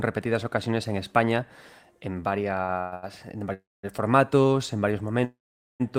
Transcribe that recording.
repetidas ocasiones en España en, varias, en varios formatos, en varios momentos